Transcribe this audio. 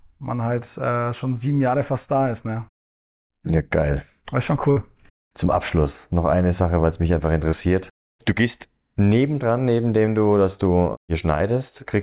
man halt äh, schon sieben Jahre fast da ist. Ne? Ja, geil. Das ist schon cool. Zum Abschluss noch eine Sache, weil es mich einfach interessiert. Du gehst nebendran, neben dem du, dass du hier schneidest, kriegst